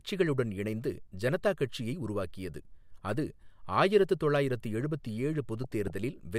கட்சிகளுடன் இணைந்து ஜனதா கட்சியை உருவாக்கியது, அது ஆயிரத்து தொள்ளாயிரத்து எழுபத்து ஏழு பொதுத் தேர்தலில்